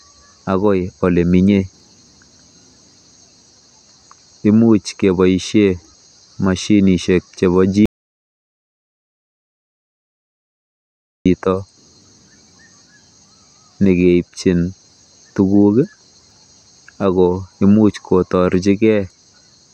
agoi olemenye, imuch keboisien moshinisiek chebo chito, negeibjin tuguk ako imuch kotorjigee